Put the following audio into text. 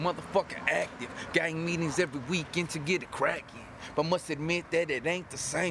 motherfucking active. Gang meetings every weekend to get it cracking. But must admit that it ain't the same.